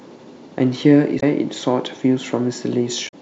and here is IT sought views from Mr Lee's